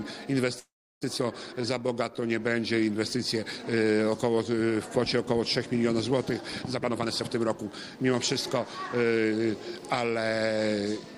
Inwestycyjnie to za bogato nie będzie. Inwestycje około, w kwocie około 3 milionów złotych zaplanowane są w tym roku mimo wszystko, ale